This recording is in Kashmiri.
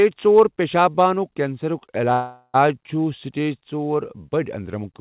ژۄر پٮ۪شاب بانُک کینسَرُک علاج چھُ سٹیج ژۄر بٔڑۍ أنٛدرمُک